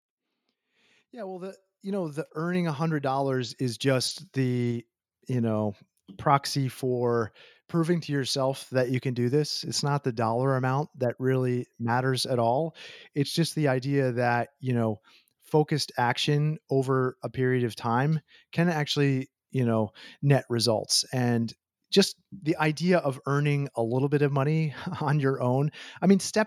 Yeah, well, the you know the earning a hundred dollars is just the you know proxy for proving to yourself that you can do this. It's not the dollar amount that really matters at all. It's just the idea that you know focused action over a period of time can actually you know net results and just the idea of earning a little bit of money on your own. I mean, stepping